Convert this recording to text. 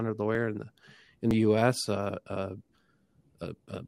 lawyer in the in the U.S. Uh, uh, uh, uh,